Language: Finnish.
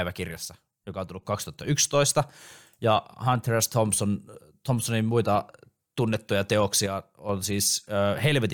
Rommipäiväkirjassa, joka on tullut 2011, ja Hunter S. Thompson, Thompsonin muita tunnettuja teoksia on siis äh, Helvetin